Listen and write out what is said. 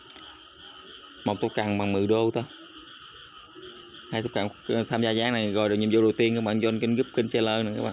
một tô cần bằng 10 đô thôi hai tất cả tham gia giá này rồi được nhiệm vụ đầu tiên các bạn join kênh group kênh trailer nè các bạn